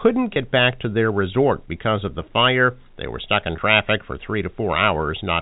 couldn't get back to their resort because of the fire. They were stuck in traffic for three to four hours, not